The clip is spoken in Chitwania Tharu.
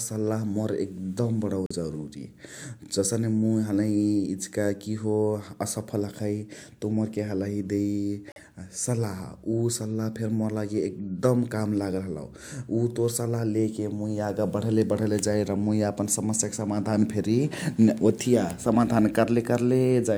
सलाह मोर एकदम बणौ जरुरी । जसने मुइ हलही एचिका किहो असफल हखइ तुइ मोरके हलही देइ सलाह । उ सलाह फेरी मोर लागी एकदम काम लागल हलौ । उ तोर सलाह लेके मुइ यागा बण्हले बण्हले जाइ र मुइ यापन समस्याअक समाधान फेरी ओथिय समाधान करले करले जाइ